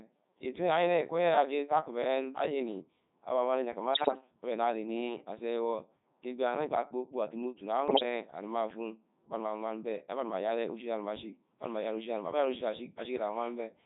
itu ayene iku kake ouen ayeni, awor awan eyia uguma your abbeh na arener asai wor ke ebiene kpor-kpork adumu utu nna enwe meh aguma afu abbeh aguma awan beh abbeh amang meh ushi aguma ashi gee ama, abba ashi awan beh,